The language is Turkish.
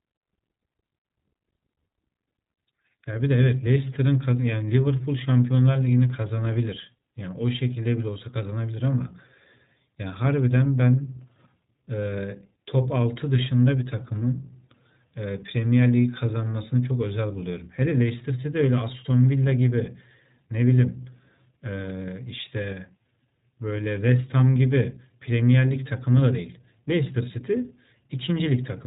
Ya bir de evet Leicester'ın kazan yani Liverpool Şampiyonlar Ligi'ni kazanabilir. Yani o şekilde bile olsa kazanabilir ama yani harbiden ben e, top 6 dışında bir takımın e, Premier Ligi kazanmasını çok özel buluyorum. Hele Leicester City öyle Aston Villa gibi ne bileyim e, işte böyle West Ham gibi Premier Lig takımı da değil. Leicester City ikinci lig